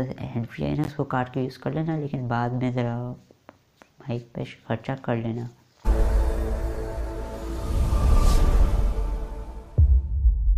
साथ hand free है ना उसको काट के यूज़ कर लेना लेकिन बाद में ज़रा माइक पर खर्चा कर लेना